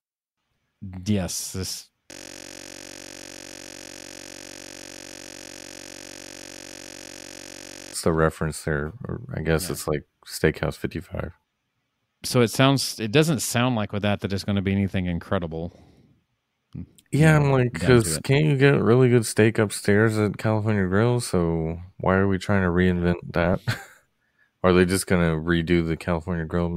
Yes, this, that's the reference there. I guess yeah. it's like Steakhouse 55 so it sounds it doesn't sound like with that that it's going to be anything incredible yeah i'm like because can't you get really good steak upstairs at california grill so why are we trying to reinvent that are they just going to redo the california grill